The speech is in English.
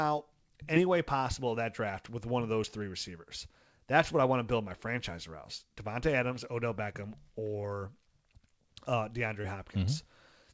out any way possible that draft with one of those three receivers. That's what I want to build my franchise around: Davante Adams, Odell Beckham, or uh, DeAndre Hopkins. Mm-hmm.